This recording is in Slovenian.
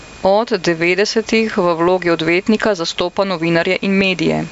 Od devetdesetih v vlogi odvetnika zastopa novinarje in medije.